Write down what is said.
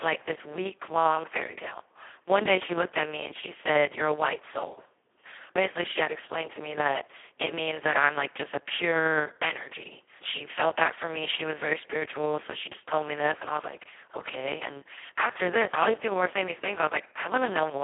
like this week long fairy tale. One day she looked at me and she said, You're a white soul. Basically, she had explained to me that it means that I'm like just a pure energy. She felt that for me. She was very spiritual. So she just told me this. And I was like, okay. And after this, all these people were saying these things. I was like, I want to know more.